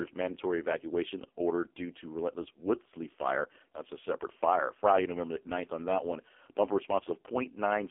mandatory evacuation order due to relentless Woolsey fire. That's a separate fire. Friday, November 9th on that one. Bumper response of 0.96,